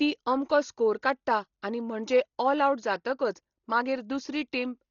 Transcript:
ती अमको स्कोर काडटा आनी म्हणजे ओल आवट जातकच मागीर दुसरी टिम